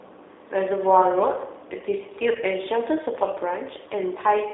Reservoir Road Destitute and Shelter Support Branch and Tai